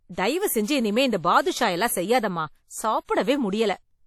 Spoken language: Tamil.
தயவு செஞ்சு இனிமே இந்த பாதுஷா எல்லாம் செய்யாதம்மா, சாப்பிடவே முடியல.